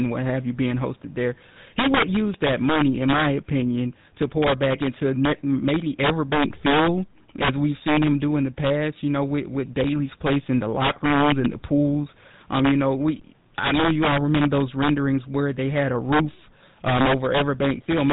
and what have you being hosted there. He would use that money, in my opinion, to pour back into net, maybe Everbank Field as we've seen him do in the past. You know, with with Daily's place in the locker rooms and the pools. Um, you know, we I know you all remember those renderings where they had a roof um, over Everbank Field.